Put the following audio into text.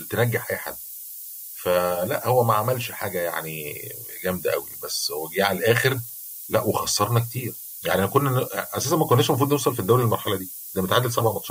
تنجح اي حد فلا هو ما عملش حاجه يعني جامده قوي بس هو جه على الاخر لا وخسرنا كتير يعني كنا اساسا ما كناش المفروض نوصل في الدوري للمرحله دي ده متعادل سبع ماتشات